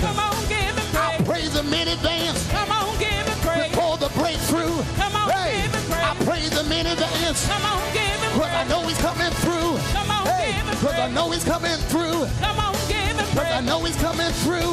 Come on, give him praise. I praise him in advance. Cause I know he's coming through. Come on, hey, give him praise. Cause I know he's coming through. Come on, give him praise. Cause I know he's coming through.